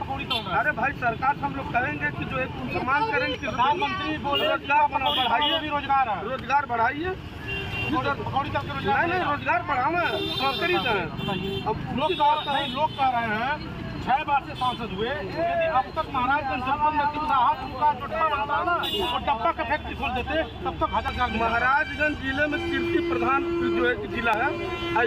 पकौड़ी चल रहा है अरे भाई सरकार से हम लोग कहेंगे कि जो एक सम्मान करेंगे कि प्रधानमंत्री बोले रोजगार बढ़ाइए भी रोजगार है रोजगार बढ़ाइए तो नहीं नहीं रोजगार बढ़ाना नौकरी दें तो अब लोग कह रहे हैं छह बार से सांसद हुए यदि अब तक महाराजगंज संपन्न साहब उनका जो डब्बा बनता ना वो डब्बा का फैक्ट्री खोल देते तब तक हजार का महाराजगंज जिले में कृषि प्रधान जो है जिला है